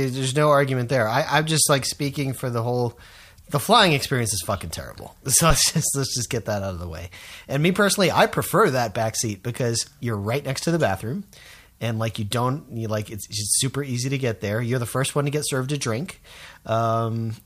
There's no argument there. I, I'm just like speaking for the whole the flying experience is fucking terrible. So let's just let's just get that out of the way. And me personally, I prefer that back seat because you're right next to the bathroom, and like you don't you like it's, it's super easy to get there. You're the first one to get served a drink, um,